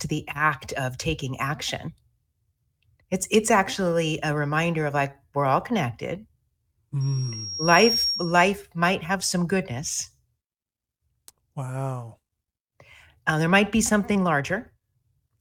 the act of taking action it's it's actually a reminder of like we're all connected mm. life life might have some goodness wow uh, there might be something larger